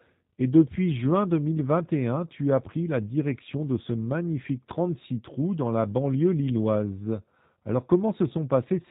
et depuis juin 2021, tu as pris la direction de ce magnifique 36 trous dans la banlieue lilloise. Alors comment se sont passés ces